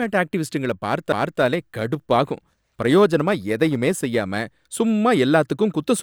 ஆக்டிவிஸ்டுங்கள பார்த்தாலே கடுப்பாகும், பிரயோஜனமா எதையுமே செய்யாம சும்மா எல்லாத்துக்கும் குத்தம்